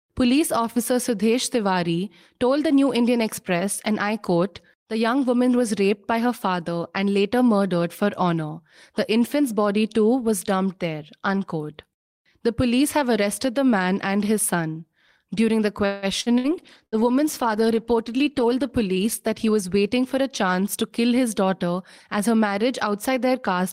Police officer Sudhesh Tiwari told the New Indian Express, and I quote, the young woman was raped by her father and later murdered for honor. The infant's body too was dumped there. Unquote. The police have arrested the man and his son. During the questioning, the woman's father reportedly told the police that he was waiting for a chance to kill his daughter as her marriage outside their caste